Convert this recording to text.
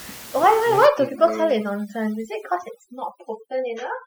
why why why do people called it nonsense is it cause it's not potent enough